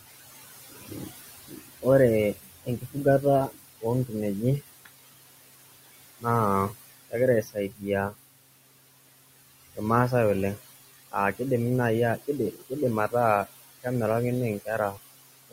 ore enkifugata o nkineji, naa kegira aisaidia irmaasae oleng, aah kidimi nai kid kidim ataa kemirakini inkera